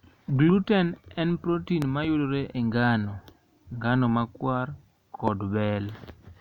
Gluten en protin ma yudore e ngano, ngano makwar, kod bel.